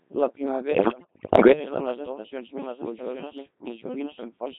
La primavera i la tardor són les estacions més plujoses, i sovint són força